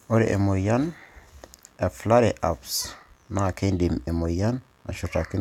ore emoyian e Flare ups na kindim emoyian nashurtakinoi